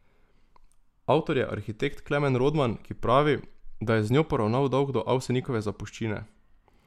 Avtor je arhitekt Klemen Rodman, ki pravi, da je z njo poravnal dolg do Avsenikove zapuščine.